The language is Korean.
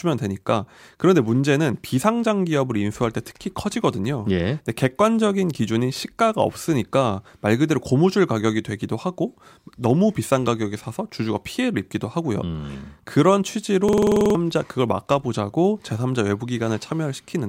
되니까 그런데 문제는 비상장 기업을 인수할 때 특히 커지거든요. 예. 근데 객관적인 기준인 시가가 없으니까 말 그대로 고무줄 가격이 되기도 하고 너무 비싼 가격에 사서 주주가 피해를 입기도 하고요. 음. 그런 그런 취지로 제3자 그걸 막아보자고 제3자 외부 기관을 참여를